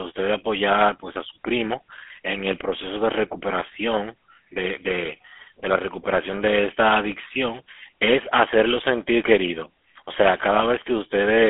usted apoyar pues a su primo en el proceso de recuperación de, de, de la recuperación de esta adicción es hacerlo sentir querido. O sea, cada vez que ustedes